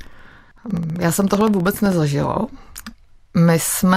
Já jsem tohle vůbec nezažila. My jsme